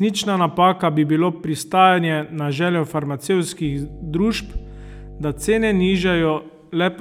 Resnična napaka bi bilo pristajanje na željo farmacevtskih družb, da cene nižajo le